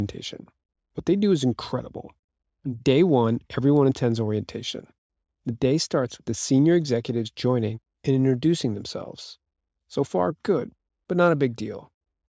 orientation. What they do is incredible. Day one, everyone attends orientation. The day starts with the senior executives joining and introducing themselves. So far, good, but not a big deal.